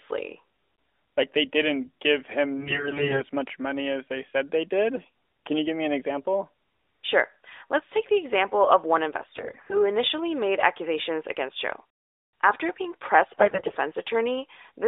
Like they didn't give him nearly as much money as they said they did? Can you give me an example? Sure. Let's take the example of one investor who initially made accusations against Cho. After being pressed by the defense attorney,